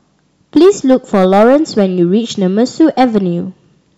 please look for Laurence when you reach Nemesu Avenue